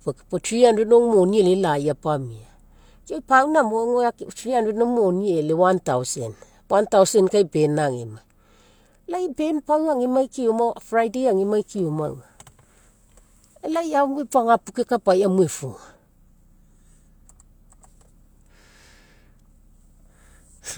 keoma, pau three hundred auga moni eelelai ga puo three hundred auga moni eelelai apamia. Ke pau namo auga three hundred na moni eele, one thousand. One thousand kai band agemai. Lai band pau agemai keoma, friday agemai keoma auga. Lai afu fagapu kekapaia mo efua.